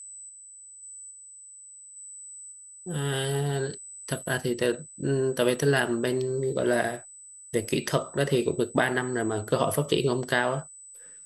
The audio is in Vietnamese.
à, thật ra thì tớ- ừ, tại vì tôi làm bên gọi là về kỹ thuật đó thì cũng được 3 năm rồi mà cơ hội phát triển không cao